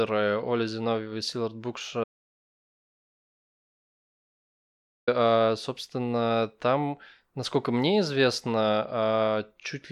Оля Зиновьева и Силард Букш а, собственно, там, насколько мне известно, а, чуть